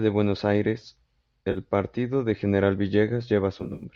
de Buenos Aires, el Partido de General Villegas lleva su nombre.